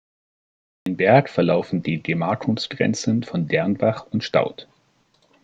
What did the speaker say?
den Berg verlaufen die Gemarkungsgrenzen von Dernbach und Staudt.